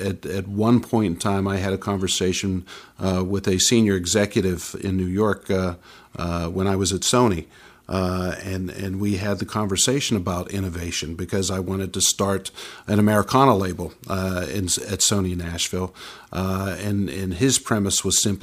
at, at, one point in time, I had a conversation uh, with a senior executive in New York uh, uh, when I was at Sony. Uh, and and we had the conversation about innovation because I wanted to start an Americana label uh, in, at Sony Nashville, uh, and and his premise was simply